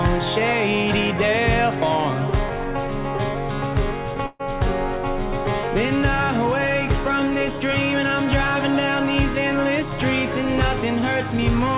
own Shady Dale. hurts me more